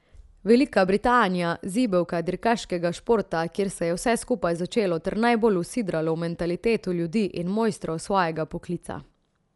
Velika Britanija, zibelka dirkaškega športa, kjer se je vse skupaj začelo ter najbolj usidralo v mentaliteto ljudi in mojstrov svojega poklica.